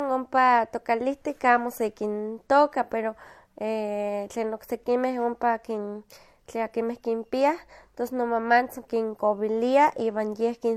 ompa tokalihtik amo sekintoka, pero e- tlen oksekimeh ompa kin tlen akinmeh koinpiah tos nomamantzin kinkowilia iwan yeh